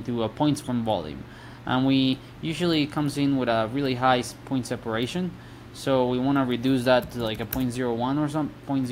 into a points from volume and we usually comes in with a really high point separation so we want to reduce that to like a 0.01 or some